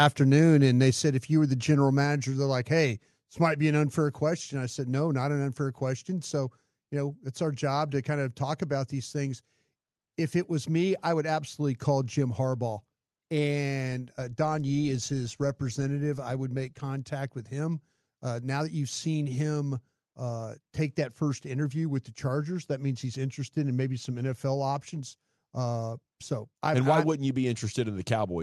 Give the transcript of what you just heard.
afternoon, and they said if you were the general manager, they're like, "Hey, this might be an unfair question. I said, no, not an unfair question. So, you know, it's our job to kind of talk about these things. If it was me, I would absolutely call Jim Harbaugh. And uh, Don Yee is his representative. I would make contact with him. Uh, now that you've seen him uh, take that first interview with the Chargers, that means he's interested in maybe some NFL options. Uh, so I and why I, wouldn't you be interested in the Cowboys